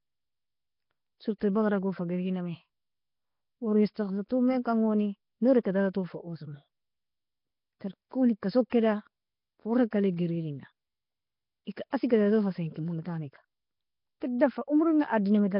surat albagaragon fagirinami mankingoni norika talton fa osmo tarkolika sokida faorik kalik gridina ika isika fatalton fa finkimona taniga tadan fa omerina adinami tala